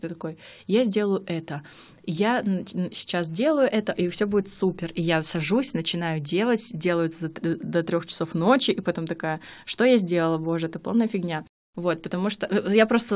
ты такой, я сделаю это, я сейчас делаю это, и все будет супер. И я сажусь, начинаю делать, делаю это до трех часов ночи, и потом такая, что я сделала, боже, это полная фигня. Вот, потому что я просто